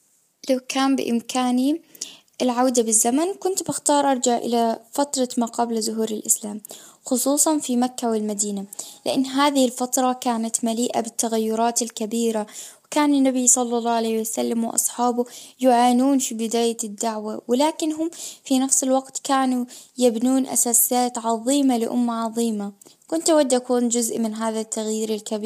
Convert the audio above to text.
لو كان بامكاني العودة بالزمن كنت بختار ارجع الى فترة ما قبل ظهور الاسلام خصوصا في مكة والمدينة لان هذه الفترة كانت مليئة بالتغيرات الكبيرة وكان النبي صلى الله عليه وسلم واصحابه يعانون في بداية الدعوة ولكن هم في نفس الوقت كانوا يبنون اساسيات عظيمة لامة عظيمة كنت اود اكون جزء من هذا التغيير الكبير